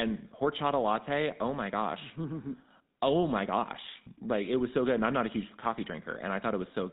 And horchata latte, oh my gosh. oh my gosh. Like it was so good. And I'm not a huge coffee drinker, and I thought it was so